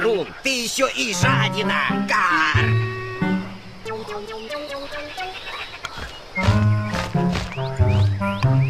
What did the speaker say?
врун, ты еще и жадина, Кар!